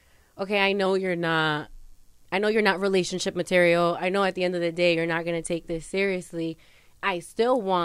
okay, I know you're not I know you're not relationship material. I know at the end of the day you're not going to take this seriously. I still want